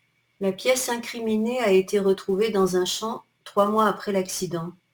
La pièce incriminée a été retrouvée dans un champ trois mois après l'accident.